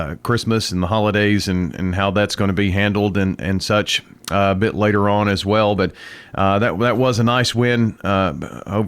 uh, Christmas and the holidays and, and how that's going to be handled and, and such uh, a bit later on as well. But uh, that that was a nice win uh,